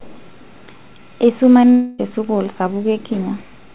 eisoma te sukuul sapuk e kinya